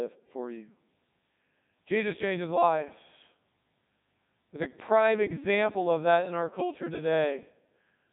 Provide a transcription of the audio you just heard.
for you. Jesus changes lives. There's a prime example of that in our culture today.